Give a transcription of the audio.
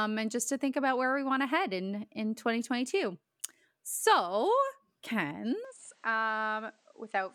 and just to think about where we want to head in in 2022. So, Ken's, um, without